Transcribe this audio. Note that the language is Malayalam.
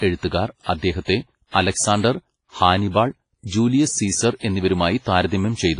എഴുത്തുകാർ അദ്ദേഹത്തെ അലക്സാണ്ടർ, ഹാനിബാൾ, ജൂലിയസ് സീസർ എന്നിവരുമായി താരതമ്യം ചെയ്തു.